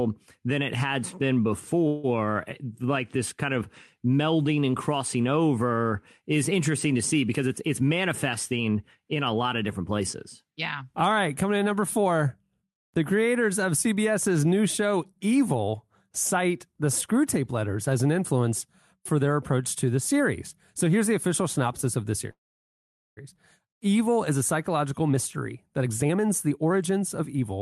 than it had oh. been before. Like this kind of melding and crossing over is interesting to see because it's it's manifesting in a lot of different places. Yeah. All right, coming in number 4. The creators of CBS's new show Evil cite the Screwtape Letters as an influence for their approach to the series. So here's the official synopsis of the series. Evil is a psychological mystery that examines the origins of evil